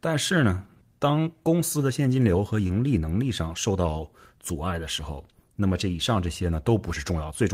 但是呢，当公司的现金流和盈利能力上受到阻碍的时候，那么这以上这些呢，都不是重要最重